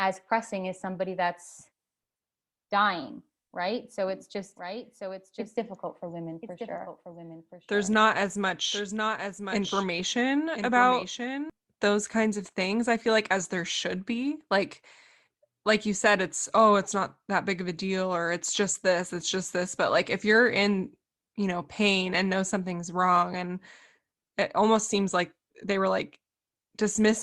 as pressing as somebody that's dying right so it's just it's difficult for women for sure there's not as much information about those kinds of things i feel like as there should be like like you said it's oh it's not that big of a deal or it's just this it's just this but like if you're in you know pain and know something's wrong and it almost seems like they were like dismissing